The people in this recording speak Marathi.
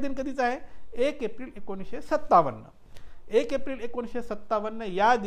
दिन कधीचा आहे एक एप्रिल एकोणीसशे सत्तावन्न एक एप्रिल एकोणीसशे सत्तावन्न या